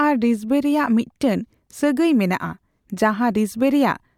ᱟᱨ ᱨᱤᱥᱵᱷᱮ ᱨᱮᱭᱟᱜ ᱢᱤᱫᱴᱟᱝ ᱥᱟᱹᱜᱟᱭ ᱢᱮᱱᱟᱜᱼᱟ, ᱡᱟᱦᱟᱸ ᱨᱤᱥᱵᱷᱮ ᱨᱮᱭᱟᱜ